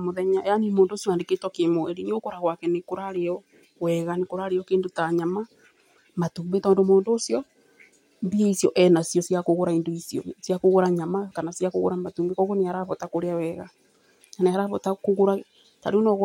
omũthenya yaani mũndũ ũcio andĩkĩtwo kĩmweri, nĩũgũkoraga gwake nĩkũrarĩo wega, nĩkũrarĩo kĩndũ ta nyama, matumbĩ ,tondũ mũndũ ũcio mbia icio enacio ciakũgũra indo ta icio, cia kũgũra nyama cia kũgũra matumbĩ kwoguo nĩarahota kũrĩa wega ,nĩarahota kũgũra ta rĩũ noahite